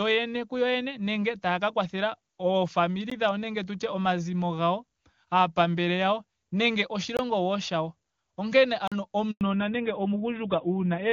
yoyene kuyo yene nenge taya ka wathela o family dhawo nenge tu tye omazimo gawo. aapambele yawo nenge oshilongo wo shawo. Onkene ano omunona nenge omugundjuka uuna